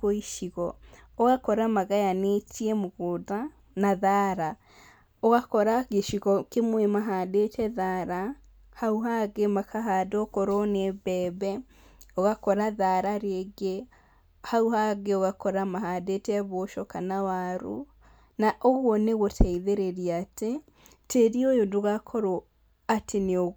icigo, ũgakora maganĩtie mũgũnda na thara, ũgakora gĩcigo kĩmwe mahandĩte thara, hau hangĩ makahanda ona korwo nĩ mbembe ũgakora thara rĩngĩ, hau hangĩ ũgakora mahandĩte mboco kana waru, na ũguo nĩ gũteithĩrĩria tĩri ũyũ ndũgakorwo atĩ nĩ